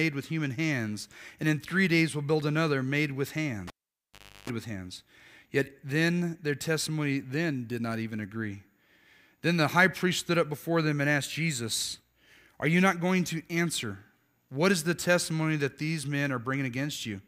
with human hands, and in three days will build another made with hands, with hands. Yet then their testimony then did not even agree. Then the high priest stood up before them and asked Jesus, Are you not going to answer? What is the testimony that these men are bringing against you?